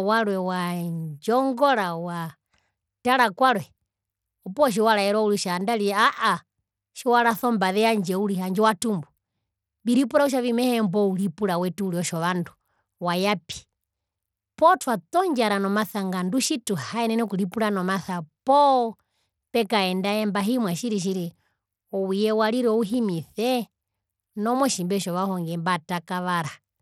warwe wandjongora watara kwarwe opuwo tjiwaraerwa uriri kutja andarire tjiwarasa ombaze yandje uri handje watumbu, mbiripura kutja imbo ouripura wetu otjovandu wayapi poo twato ndjara nomasa ngandu tjituhaenene okuripura nomasa poo pekaendae mbahimwa tjiri tjiri ouye warira ouhimise nomotjimbe tjo vahonge mbatakavara,